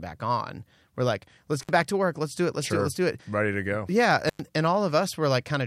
back on were like, let's back to work, let's do it, let's sure. do it, let's do it. Ready to go. Yeah. And and all of us were like kind of